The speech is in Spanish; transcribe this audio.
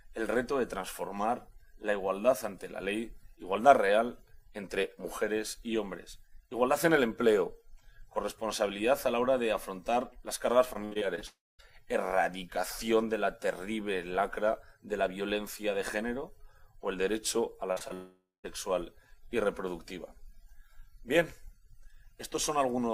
el reto de transformar la igualdad ante la ley, igualdad real entre mujeres y hombres, igualdad en el empleo, corresponsabilidad a la hora de afrontar las cargas familiares, erradicación de la terrible lacra de la violencia de género o el derecho a la salud sexual y reproductiva. Bien, estos son